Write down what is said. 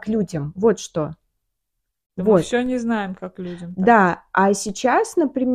людям, вот что. Да вот. Мы все не знаем, как людям. Так. Да, а сейчас, например,